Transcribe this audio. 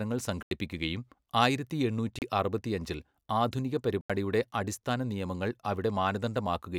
സംഘടിപ്പിക്കുകയും ആയിരത്തി എണ്ണൂറ്റി അറുപത്തിയഞ്ചിൽ ആധുനിക പരിപാടിയുടെ അടിസ്ഥാന നിയമങ്ങൾ അവിടെ മാനദണ്ഡമാക്കുകയും